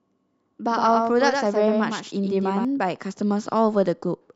but our products are very much in demand by customers all over the globe